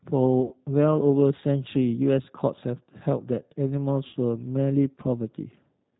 for well over century U S courts have held that animals were merely property